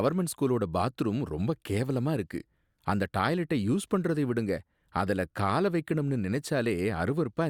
Government ஸ்கூலோட bathroom ரொம்ப கேவலமா இருக்கு. அந்த டாய்லெட்டை யூஸ் பண்றதை விடுங்க, அதுல கால வைக்கணும்னு நினைச்சாலே அருவருப்பா